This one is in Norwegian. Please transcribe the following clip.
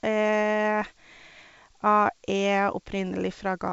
jeg er opprinnelig fra